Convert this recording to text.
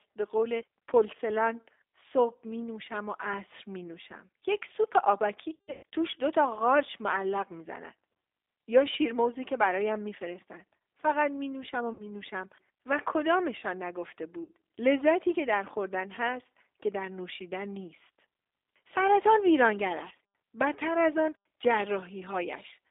به قول پلسلان صبح می نوشم و عصر می نوشم. یک سوپ آبکی که توش دو تا قارچ معلق می زند. یا شیرموزی که برایم میفرستند. فقط می نوشم و نوشم و کدامشان نگفته بود. لذتی که در خوردن هست که در نوشیدن نیست. سرطان ویرانگر است. بدتر از آن جراحی هایش